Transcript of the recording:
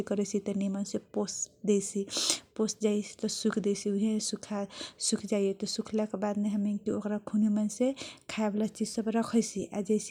करैसी त निमन से पोस्तेसी त सुखाई सुखा जाइसी शुक्ला के बाद मे ओकारा खुब निमन से खाए वाला चिज सब राखैसी जैसे